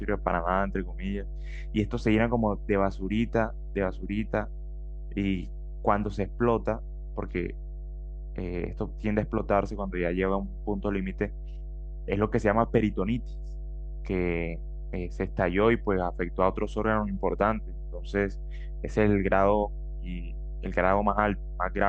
sirve para nada, entre comillas, y esto se llena como de basurita, de basurita, y cuando se explota, porque eh, esto tiende a explotarse cuando ya lleva a un punto límite es lo que se llama peritonitis, que eh, se estalló y pues afectó a otros órganos importantes. Entonces, ese es el grado y el grado más alto, más grave,